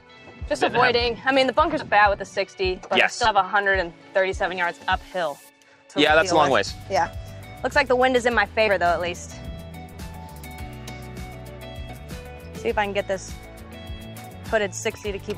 Just Didn't avoiding, have... I mean, the bunker's not bad with the 60, but yes. I still have 137 yards uphill. Yeah, that's a long ways. Yeah. Looks like the wind is in my favor though, at least. See if I can get this hooded 60 to keep